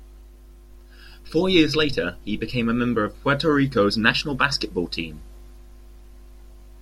Four years later he became a member of Puerto Rico's national basketball team.